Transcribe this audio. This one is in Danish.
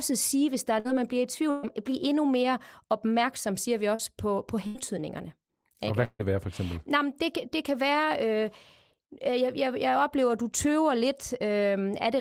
sige, hvis der er noget, man bliver i tvivl om, blive endnu mere opmærksom, siger vi også, på, på hentydningerne. Ikke? Og hvad kunne det være for eksempel? Nå, men det, det kan være, øh, Øh, jeg, jeg, jeg oplever, at du tøver lidt. Øh, er det